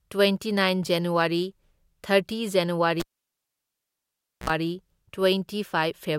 twenty nine January, thirty January, February, twenty five